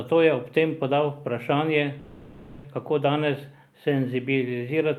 Zato je ob tem podal vprašanje, kako danes senzibilizirati